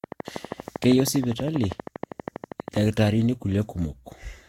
Keyiu sipitali ildakitarini kulie kumok